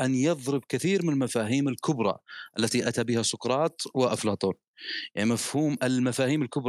ان يضرب كثير من المفاهيم الكبرى التي اتى بها سقراط وافلاطون يعني مفهوم المفاهيم الكبرى